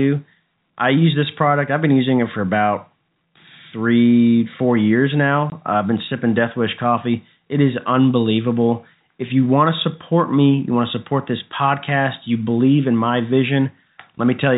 do. I use this product. I've been using it for about three, four years now. I've been sipping Death Wish coffee. It is unbelievable. If you want to support me, you want to support this podcast, you believe in my vision, let me tell